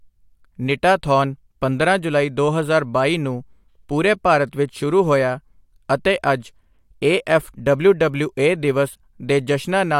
ਨਿਟਾਥੌਨ ਪੰਦਰਾਂ ਜੁਲਾਈ ਦੋ ਹਜ਼ਾਰ ਬਾਈ ਨੂੰ ਪੂਰੇ ਭਾਰਤ ਵਿੱਚ ਸ਼ੁਰੂ ਹੋਇਆ ਅਤੇ ਅੱਜ ਏਐੱਫਡਬਲਿਊਡਬਲਿਊਏ ਦਿਵਸ ਦੇ ਜਸ਼ਨਾਂ ਨਾਲ